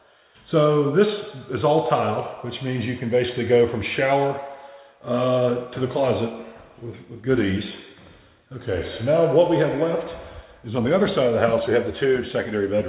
So this is all tiled, which means you can basically go from shower uh, to the closet with, with good ease. Okay, so now what we have left is on the other side of the house, we have the two secondary